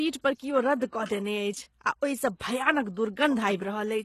पर कियो रदद क देने अछि आ ओहिसँ भयानक दुर्गन्ध आबि रहल